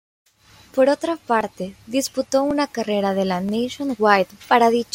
Por otra parte, disputó una carrera de la Nationwide para dicho